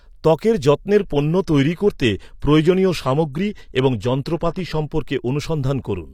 ত্বকের যত্নের পণ্য তৈরি করতে প্রয়োজনীয় সামগ্রী এবং যন্ত্রপাতি সম্পর্কে অনুসন্ধান করুন।